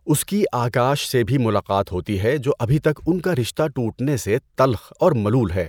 اس کی آکاش سے بھی ملاقات ہوتی ہے جو ابھی تک ان کا رشتہ ٹوٹنے سے تلخ اور ملول ہے۔